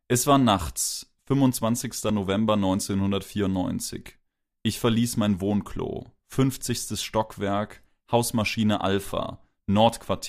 Es war nachts, 25. November 1994. Ich verließ mein Wohnklo. 50. Stockwerk, Hausmaschine Alpha, Nordquartier.